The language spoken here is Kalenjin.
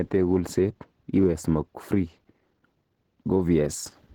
imetee kulset, iwee smokefree. govyes